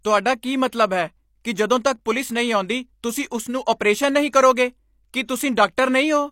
ਤੁਹਾਡਾ ਕੀ ਮਤਲਬ ਹੈ, ਕਿ ਜਦੋਂ ਤੱਕ ਪੁਲਿਸ ਨਹੀਂ ਆਉਂਦੀ, ਤੁਸੀਂ ਉਸ ਨੂੰ ਅਪਰੇਸ਼ਨ ਨਹੀਂ ਕਰੋਗੇ? ਕੀ ਤੁਸੀਂ ਡਾਕਟਰ ਨਹੀਂ ਹੋ?